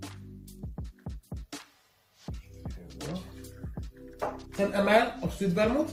Here we go. 10 ml of sweet vermouth.